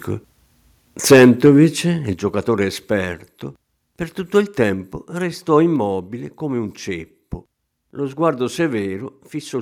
Zentovic, il giocatore esperto, per tutto il tempo restò immobile come un ceppo lo sguardo severo fisso